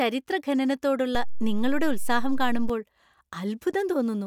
ചരിത്ര ഖനനത്തോടുള്ള നിങ്ങളുടെ ഉത്സാഹം കാണുമ്പോൾ അത്ഭുതം തോന്നുന്നു!